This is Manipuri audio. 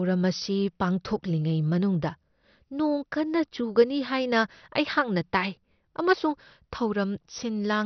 ꯊꯧꯔꯝ ꯑꯁꯤ ꯄꯥꯡꯊꯣꯛꯂꯤꯉꯩ ꯃꯅꯨꯡꯗ ꯅꯣꯡ ꯀꯟꯅ ꯆꯨꯒꯅꯤ ꯍꯥꯏꯅ ꯑꯩꯍꯥꯛꯅ ꯇꯥꯏ, ꯑꯃꯁꯨꯡ ꯊꯧꯔꯝ ꯁꯤꯟꯂꯥꯡꯂꯤꯕ